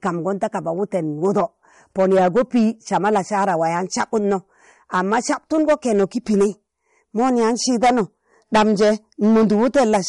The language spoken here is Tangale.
kamgụm ta kaba wụtẹn wụdọ pọn yaagọ pị sama lasara wa yaan sabụd nọ, amma sabtungọ kẹno kị pịnẹị mọn nyaan sịdanọ, ɗamjẹ n mọdụk wụtẹm